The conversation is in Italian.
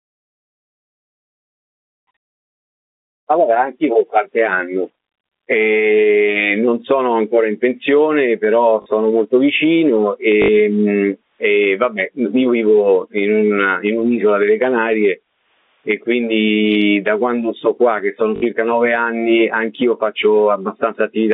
Allora, anch'io ho qualche anno e non sono ancora in pensione, però sono molto vicino e, mh, e vabbè, io vivo in una- in un'isola delle Canarie e quindi da quando sto qua, che sono circa nove anni, anch'io faccio abbastanza attività